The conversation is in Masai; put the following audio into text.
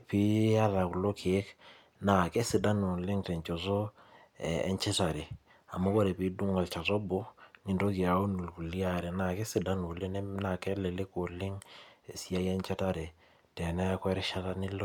piata kulo keek, naa kesidanu oleng tenchoto enchetare, amu ore pidung olchata obo, nintoki aun irkulie are. Na kesidanu oleng na keleleku oleng, esiai enchetare teneeku erishata nilo